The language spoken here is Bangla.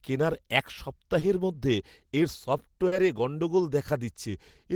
কেনার এক সপ্তাহের মধ্যে এর সফ্টওয়্যারে গণ্ডগোল দেখা দিচ্ছে,